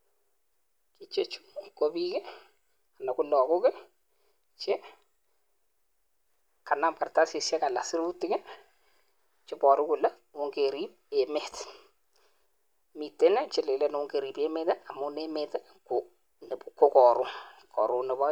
Ichechu ko biik, ana ko lokook che kanaam kartasisiek ana siruutik i.Cheboruu kole keerib emet, miten ng'alek che lelen ongeriib emet. Amun emet ko koroon. Koron Nebo